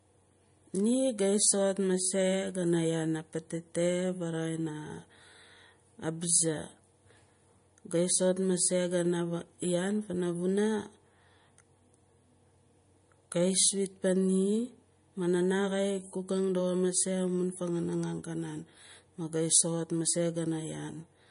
Ni ga soxot mase gana yaan a patete varaxing a bize ga soxot mase gana yaan panvuna kaiyi swit pana ni maah nana kaiyi cookang doxo mase amun fanganang angkanan ga soxot mase gana yaan.